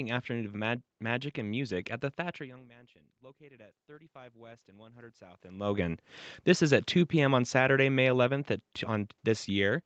afternoon of mag- magic and music at the Thatcher Young Mansion, located at 35 West and 100 South in Logan. This is at 2 p.m. on Saturday, May 11th at, on this year.